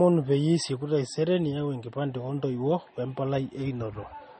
peyie isieku taisere niyau enkipande oo ntoiwuo we mbalai e inoto